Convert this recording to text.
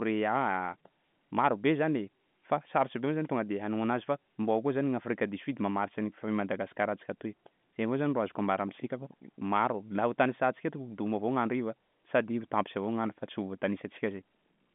Korea a. Marobe zany e fa sarotsy be moa zany tonga de hanonona anazy fa mbo ao koa zany gny Afrique du Sud mamaritsy an'i f- Madagasikarantsika toy. Zay avao zany ro azoko ambara amintsika fa maro, laha ho tanisantsika eto ho doma avao gny hariva sady ho tampitsy avao gn'andro fa tsy ho voatanisantsika zay.